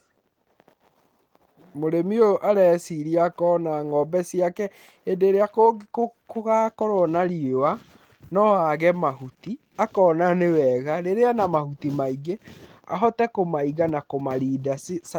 Mũrĩmi ũyũ areciria akona ng'ombe ciake, hĩndĩ ĩrĩa gũgakorwo na riũa noage mahuti, akona nĩ wega rĩrĩa ena mahuti maingĩ ahote kũmaiga na kũmarinda